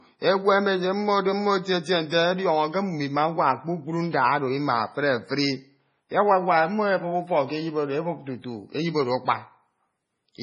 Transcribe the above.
mmo etie tie edirọñọ ke mmimo imaurak kpukpru ndak oro ima efuri efuri awawak mmo ebebup ufọk ke eyip oro, ebup tutu eyip oro akpa,